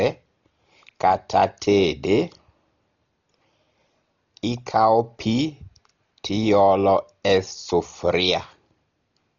kata tede ikawo pi tiyole e sufuria,